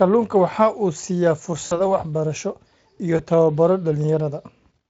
Kalluunku waxa uu siiyaa fursado waxbarasho iyo tababaro dhalinyarada.